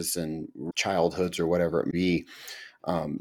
and childhoods or whatever it be, um,